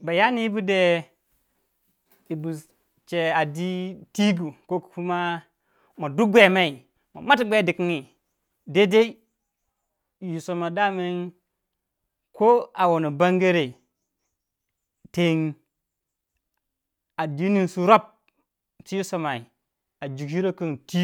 bayani wu bu de buche a dwi twi gu kokuma ma du gwemei ma mwati gwei dikingi daidai. yi soma doman ko wono koawani badare teng adininisu rope twi somai a yuku yiro kin